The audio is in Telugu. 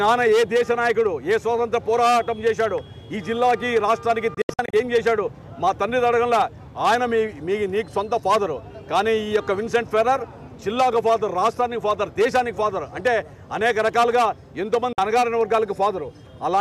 నాన్న ఏ దేశ నాయకుడు ఏ స్వాతంత్ర పోరాటం చేశాడు ఈ జిల్లాకి రాష్ట్రానికి దేశానికి ఏం చేశాడు మా తండ్రి తడగంలో ఆయన మీ మీ నీకు సొంత ఫాదరు కానీ ఈ యొక్క విన్సెంట్ ఫెరర్ జిల్లాకు ఫాదర్ రాష్ట్రానికి ఫాదర్ దేశానికి ఫాదర్ అంటే అనేక రకాలుగా ఎంతోమంది అనగారిన వర్గాలకు ఫాదరు